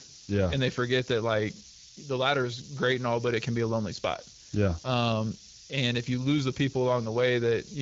Yeah. And they forget that like the ladder is great and all, but it can be a lonely spot. Yeah. Um, and if you lose the people along the way that, you